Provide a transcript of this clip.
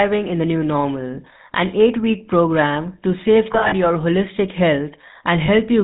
Thriving in the New Normal, an 8 week program to safeguard your holistic health and help you